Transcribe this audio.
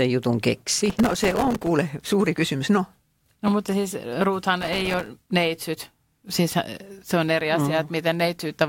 jutun keksi? No se on kuule suuri kysymys, no. No mutta siis Ruuthan ei ole neitsyt, siis äh, se on eri asia, mm. että miten neitsyyttä